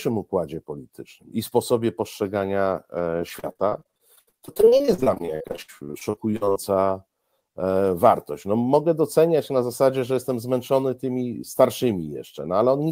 układzie politycznym i sposobie postrzegania e, świata, to to nie jest dla mnie jakaś szokująca e, wartość. No, mogę doceniać na zasadzie, że jestem zmęczony tymi starszymi jeszcze, no ale on